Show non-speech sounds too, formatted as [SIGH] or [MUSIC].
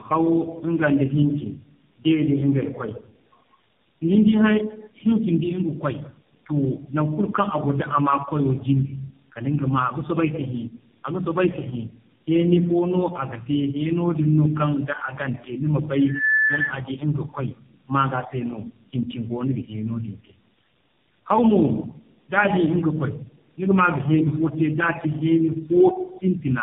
Haw nga da Hincin d'i di ngey kwaay, [UNINTELLIGIBLE] Hincin di nga kwaay to non kulu kaŋ ago d'a ma kwayo jinde kaliŋ ga maa aga soobay ka hẽ, aga soobay ka hẽ, hẽeni foo noo aga te hẽeno din no kaŋ d'a gan te nima bay don a di nga kwaay m'a g'a se no Hincin goono ga hẽeno din te. Haw mo, d'a di nga kwaay, niga maa aga hẽeni fo te d'a te hẽeni fo sintina